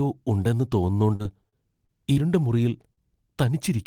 ഉണ്ടെന്ന് തോന്നുന്നോണ്ട് ഇരുണ്ട മുറിയിൽ തനിച്ചിരിക്കാൻ